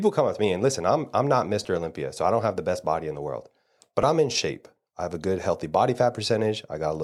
come with me and listen, I'm I'm not Mr. Olympia, so I don't have the best body in the world. But I'm in shape. I have a good healthy body fat percentage. I got a